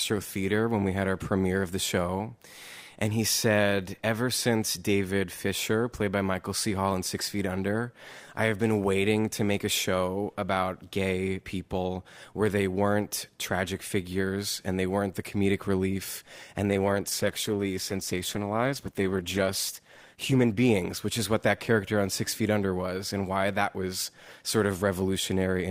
Theater when we had our premiere of the show, and he said, Ever since David Fisher, played by Michael C. Hall in Six Feet Under, I have been waiting to make a show about gay people where they weren't tragic figures and they weren't the comedic relief and they weren't sexually sensationalized, but they were just human beings, which is what that character on Six Feet Under was and why that was sort of revolutionary in